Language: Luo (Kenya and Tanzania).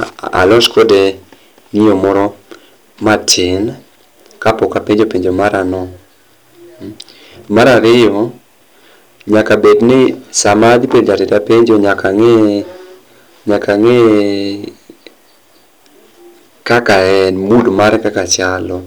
alos kode ng'iyo moro matin kapok apenjo penjo mara no. Mar ariyo, nyaka bed ni sama adhi penjo penjo nyaka ang'e nyaka ang'e kaka en, mood mare kaka chalo